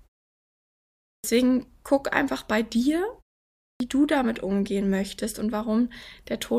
deswegen guck einfach bei dir, wie du damit umgehen möchtest und warum der Tod